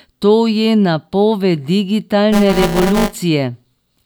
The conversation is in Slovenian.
To je napoved digitalne revolucije!